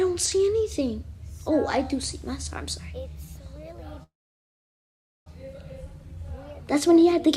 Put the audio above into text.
don't see anything. So oh, I do see. My sorry, I'm sorry. Really that's when he had the